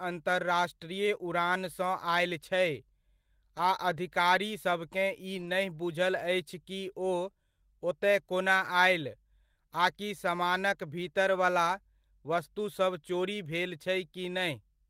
अंतरराष्ट्रीय उड़ानसँ आयल छै आ अधिकारीसभकेँ ई नहि बुझल अछि कि ओ ओतय कोना आयल आकि समानक भीतरवला वस्तुसभ चोरी भेल छै कि नहि।